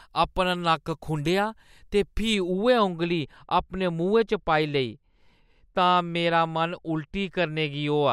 अपना नक्क खुंडेआ ते फ्ही उ'ऐ औंगली अपने मुहैं च पाई लेई तां मेरा मन उल्टी करने गी होआ।